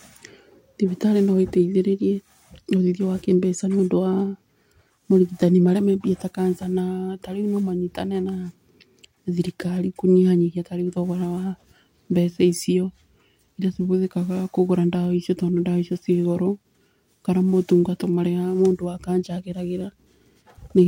Thibitarĩ no ĩteithĩrĩrie ũteithio wa kĩmbeca nĩ ũndũ wa morigitani marĩa me mbia ta cancer, na tarĩu no manyoitane na thirikari kũnyihanyihia tarĩu thogora wa mbeca icio. Iria cihũthĩkaga kũgũra ndawa iciuo tondũ ndawa icio ciĩ goro kana motungata marĩa mũndũ wa kanja ageragĩra nĩ